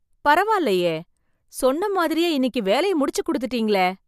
பரவால்லையே சொன்ன மாதிரியே இன்னிக்கு வேலைய முடிச்சு குடுத்துட்டீங்களே